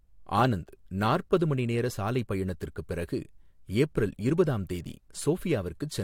ஆனந்த் நாற்பது மணி நேர சாலை பயணத்திற்குப் பிறகு ஏப்ரல் இருபதாம் தேதி சோஃபியாவுக்கு